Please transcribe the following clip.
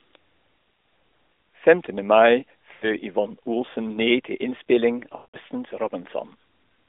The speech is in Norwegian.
15. mai fløy Yvonne Olsen ned til innspilling høstens "Robinson".